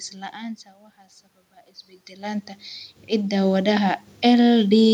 La'aanta waxaa sababa isbeddellada hidda-wadaha